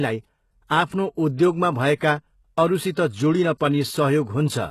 आफ्नो उद्योगमा भएका अरूसित जोडिन पनि सहयोग हुन्छ।